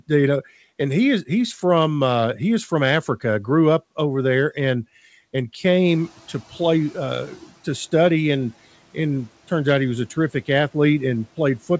you know, and he is he's from uh, he is from Africa, grew up over there, and and came to play uh, to study and and turns out he was a terrific athlete and played